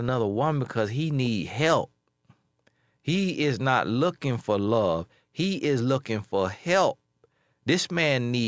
another one because he need help. He is not looking for love. He is looking for help. This man